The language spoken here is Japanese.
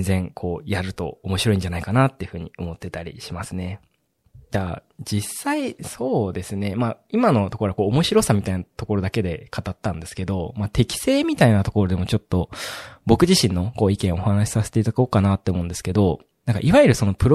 然こうやると面白いんじゃないかなっていうふうに思ってたりしますね。じゃあ実際そうですねまあ今のところはこう面白さみたいなところだけで語ったんですけど、まあ、適性みたいなところでもちょっと僕自身のこう意見をお話しさせていただこうかなって思うんですけどなんかいわゆるそのプロ